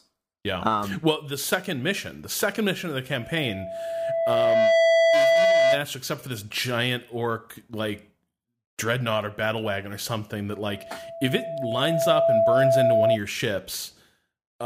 Yeah. Um, well, the second mission, the second mission of the campaign um, is evenly matched except for this giant orc, like, dreadnought or battle wagon or something that, like, if it lines up and burns into one of your ships,